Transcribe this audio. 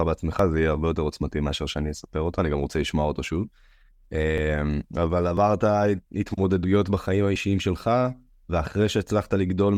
בעצמך, זה יהיה הרבה יותר עוצמתי מאשר שאני אספר אותו, אני גם רוצה לשמוע אותו שוב. אמ, אבל עברת התמודדויות בחיים האישיים שלך, ואחרי שהצלחת לגדול